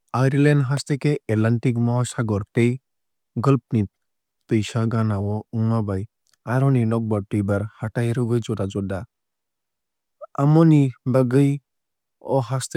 Ireland haste khe atlantic mohasagor tei gulf ni twuisa ganao wngma bai aroni nokbar twuibar hatai rwgui juda juda. Amoni bagui o haste